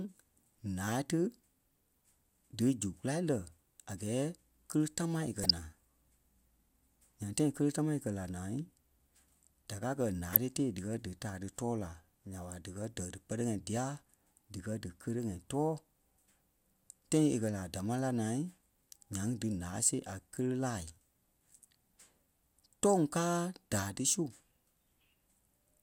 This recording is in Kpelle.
ǹáa tí dí zulai lɛ́ a gɛɛ kele támaa e kɛ̀ naa. Nyaŋ tãi kele tamaa e kɛ́ la naa da kaa kɛ̀ láa ti tee díkɛ dítaa ti tɔɔ la, nya ɓa díkɛ dɛ dí pɛrɛ-ŋai dia, díkɛ di kele-ŋai tɔɔ tâi e kɛ̀ la a damaa la naa nyaŋ dí láa see a kele-laai. Tɔ̂ŋ káa daa ti su.